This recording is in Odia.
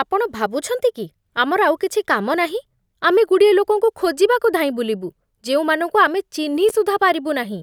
ଆପଣ ଭାବୁଛନ୍ତି କି ଆମର ଆଉ କିଛି କାମ ନାହିଁ, ଆମେ ଗୁଡ଼ିଏ ଲୋକଙ୍କୁ ଖୋଜିବାକୁ ଧାଇଁବୁଲିବୁ, ଯେଉଁମାନଙ୍କୁ ଆମେ ଚିହ୍ନି ସୁଦ୍ଧା ପାରିବୁନାହିଁ?